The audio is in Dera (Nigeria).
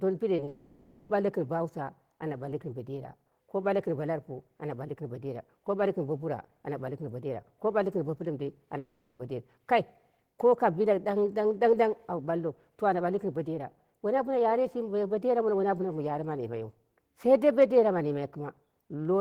don biɗene ɓalno gɨn bo bura ana ɓalli gɨn bo dera ko ɓalno gɨn bo pɨlɨmdi ana bo dera. Kai ko kabila ɗang ɗang ɗang ana ɓallo ana balli gɗn bo dera woi nana bɨna yarei shimiu bo woi bodera mono ana yimaiyiu, saidei bodera mɨ ana yimai kɨma wu lone